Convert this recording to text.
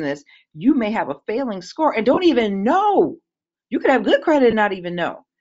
you may have a failing score and don't even know. You could have good credit and not even know.